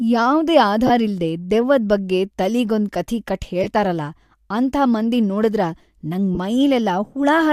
ಯಾವ್ದೇ ಆಧಾರಿಲ್ದೇ ದೆವ್ವದ್‌ ಬಗ್ಗೆ ತಲಿಗೊಂದ್‌ ಕಥಿ ಕಟ್ಟ್ ಹೇಳ್ತಾರಲಾ ಅಂಥ ಮಂದಿನ್ ನೋಡಿದ್ರ ನಂಗ್ ಮೈಲೆಲ್ಲ ಹುಳ